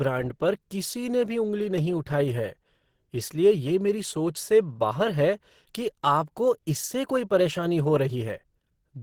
Brand पर किसी ने भी उँगली नहीं उठाई है, इसलिए ये मेरी सोच से बाहर है कि आपको इससे कोई परेशानी हो रही है।